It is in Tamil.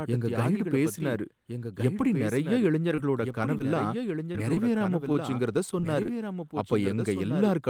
போராட்ட தியாகிகள பத்தி எங்க கைடு பேசினாரு, எப்படி நறைய இளைஞர்களோட கனவெல்லாம் நிறைவேறாம போச்சுங்கிறத சொன்னாரு, அப்ப எங்க எல்லார்